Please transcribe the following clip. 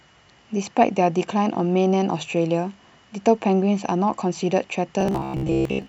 despite their decline on mainland Australia little penguins are not considered threatened or endangered